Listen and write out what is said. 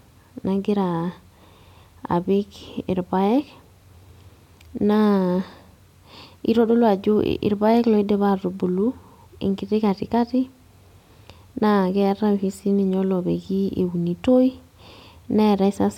Nagira apik irpaek, naa kitodolu ajo irpaek loidipa atubulu enkiti katikati, naa keetae oshi sininye olopiki eunitoi, neetae sasa